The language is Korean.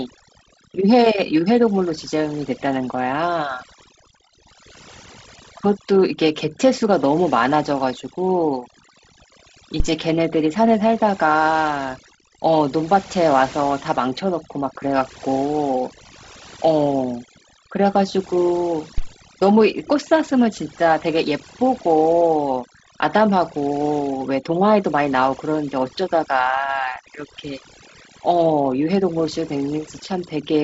유해, 유해동물로 지정이 됐다는 거야. 그것도 이게 개체수가 너무 많아져가지고 이제 걔네들이 산에 살다가 어, 논밭에 와서 다 망쳐놓고 막 그래갖고 어, 그래가지고, 너무 이 꽃사슴은 진짜 되게 예쁘고, 아담하고, 왜 동화에도 많이 나오고 그러는데 어쩌다가 이렇게, 어, 유해동물로 됐는지 참